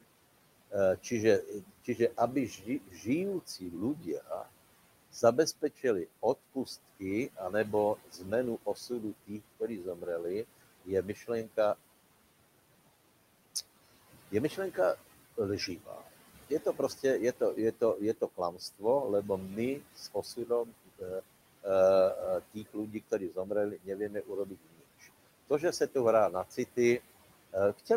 čiže, čiže aby ži, žijící ľudia zabezpečili odpustky anebo zmenu osudu tých, kteří zomreli, je myšlenka, je myšlenka lživá. Je to prostě, je to, je to, je to klamstvo, lebo my s osudom e, eh, e, eh, eh, tých lidí, kteří zomreli, nevíme urobit nič. To, že se tu hrá na city, Eh, Chceli by